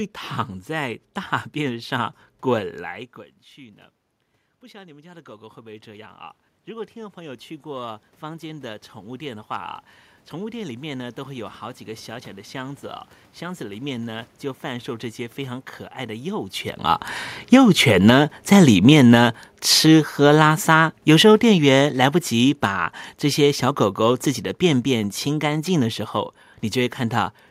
躺在大便上滚来滚去呢？不晓得你们家的狗狗会不会这样啊？如果听众朋友去过坊间的宠物店的话啊，宠物店里面呢都会有好几个小小的箱子啊，箱子里面呢就贩售这些非常可爱的幼犬啊。幼犬呢，在里面呢吃喝拉撒。有时候店员来不及把这些小狗狗自己的便便清干净的时候，你就会看到